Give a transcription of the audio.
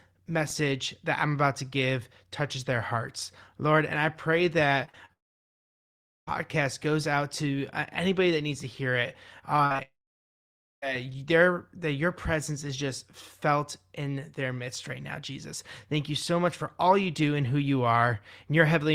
message that I'm about to give touches their hearts, Lord. And I pray that podcast goes out to uh, anybody that needs to hear it uh, that their that your presence is just felt in their midst right now, Jesus. Thank you so much for all you do and who you are. In your heavenly name,